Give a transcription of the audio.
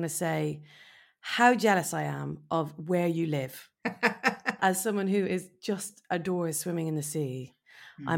to say how jealous I am of where you live. As someone who is just adores swimming in the sea, mm-hmm. I'm